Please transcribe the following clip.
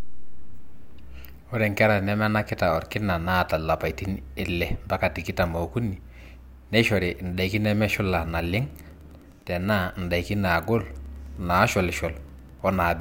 ore nkera nemenakita orkina naata ilapaitin ile mbaka tikitam ookuni neishori indaiki nemeshula naleng tenaa indaiki naagol, naasholishol o